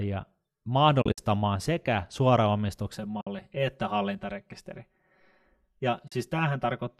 mahdollistamaan sekä suoraomistuksen malli että hallintarekisteri. Ja siis tämähän tarkoittaa